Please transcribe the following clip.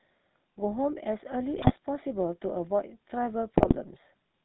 go home as early as possible to avoid travel problems